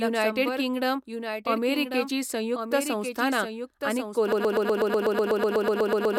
Luxembourg, United Kingdom, अमेरिकेचीं संयुक्त संस्थानां आनी कोलंबिया